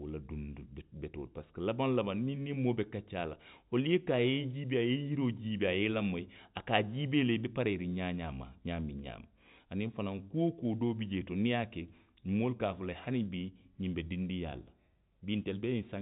la duŋ, duŋ betoo ti parisiko labaŋ labaŋo niŋ i niŋ moo be kaccaa la. woliyeeko a ye i jiibee, a ye i yiroo jiibee, a ye i lamoyi, a ka a jiibee le i be pareeriw ňaa ňaama ňaamiŋ ňaama. Aniŋ fanaŋ kuu woo kuu doo bi jee to niŋ i ye a ke. moolu ka a fo le hani bii, ňiŋ be dindiŋ yaa le la. Bii ntelu be ňiŋ sanjoo